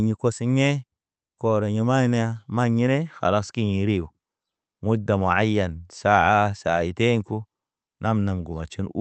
kosiŋ yḛ. Kɔr ye maɲ neya maɲ ɲene kalas ke ḭ riw, muda ma hayan. Saa ha, saa etḛɲ ko. Nam- nam ŋgu a tʃen